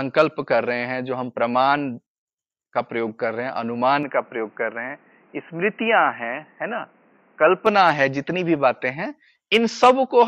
संकल्प कर रहे हैं जो हम प्रमाण का प्रयोग कर रहे हैं अनुमान का प्रयोग कर रहे हैं स्मृतियां हैं है ना कल्पना है जितनी भी बातें हैं इन सब को